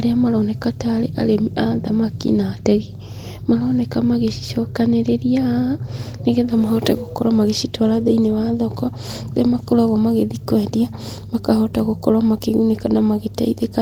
arĩa maroneka tarĩ arĩmi a thamaki na ategi, maroneka magĩcicokanĩrĩria haha, nĩgetha mahote gũkorwo magĩcitwara thĩiniĩ wa thoko, irĩa makoragwo magĩthiĩ kwendia, makahota gũkorwo makĩgunĩka na magĩteithĩka